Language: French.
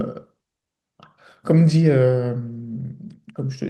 euh, comme dit, euh, comme je te